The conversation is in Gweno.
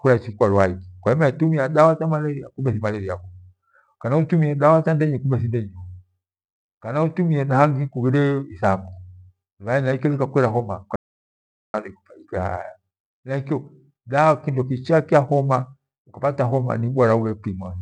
kuarichi ku mkwa lwaa ikii kwairiima itumia dawa tha malaria kumbe ni maleriagho kana utumie dawa tha ndenyi kumbe thin de nyi yo. Kana utumie dawa handi kughire ithango. Henaihyo kughire hina ike haya haya. Henaikyo dawa kindo kicha cha homa kupata homa ni boara ughepimwa